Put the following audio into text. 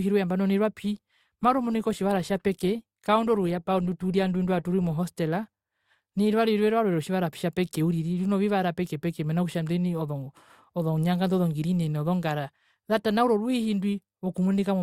roye nambano nai rwapyi marumunika otjivara tjapeke kaondi oruyapa nduturya ndwi ndwaa turi mohostela, nai rwarire rwarwe rotjivara tjapeke uriri runa ovivara pekepeke mena rokutja ndeni ozonjanga indozongirine nozongara zatanaura oruihi ndwi okumunika